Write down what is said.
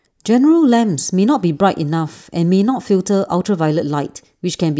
general lamps may not be bright enough and may not filter ultraviolet light which can be